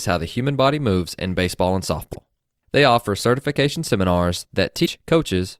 how the human body moves in baseball and softball. They offer certification seminars that teach coaches,